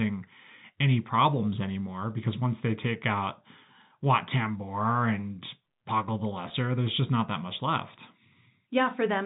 any problems anymore because once they take out Wat Tambor and Poggle the Lesser, there's just not that much left. Yeah, for them,